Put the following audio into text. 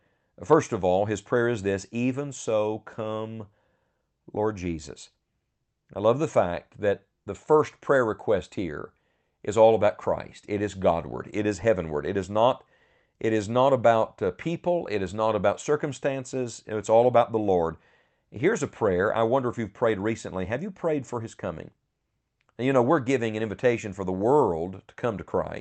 First of all, his prayer is this Even so, come, Lord Jesus. I love the fact that the first prayer request here is all about Christ. It is Godward, it is heavenward. It is not it is not about uh, people, it is not about circumstances, it's all about the Lord. Here's a prayer. I wonder if you've prayed recently. Have you prayed for his coming? And you know, we're giving an invitation for the world to come to Christ.